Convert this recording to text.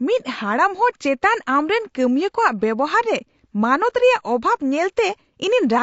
ᱢᱤᱫ ᱦᱟᱲᱟᱢ ᱦᱚᱲ ᱪᱮᱛᱟᱱ ᱟᱢᱨᱮᱱ ᱠᱟᱹᱢᱤᱭᱟᱹ ᱠᱚᱣᱟᱜ ᱵᱮᱣᱦᱟᱨ ᱨᱮ ᱢᱟᱱᱚᱛ ᱨᱮᱭᱟᱜ ᱚᱵᱷᱟᱵᱽ ᱧᱮᱞᱛᱮ ᱤᱧᱤᱧ